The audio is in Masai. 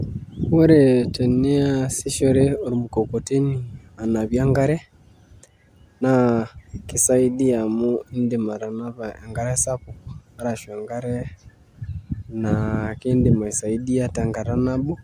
Ore teniasishore ormukokoteni anapie enkare, naa kisaidia amu idim atanapa enkare sapuk arashu enkare naa kidim aisaidia tenkata nabo,